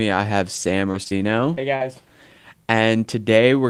me, I have Sam Rossino. Hey, guys. And today we're